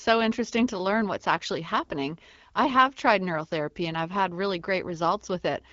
so interesting to learn what's actually happening. I have tried neural therapy and I've had really great results with it.